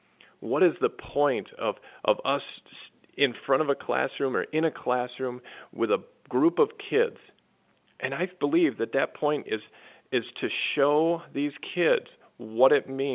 What is the point of of us in front of a classroom or in a classroom with a group of kids? And I believe that that point is is to show these kids what it means